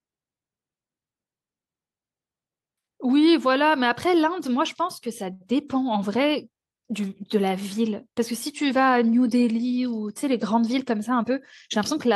Oui, voilà, mais après, l'Inde, moi, je pense que ça dépend, en vrai, du, de la ville. Parce que si tu vas à New Delhi ou, tu sais, les grandes villes comme ça, un peu, j'ai l'impression que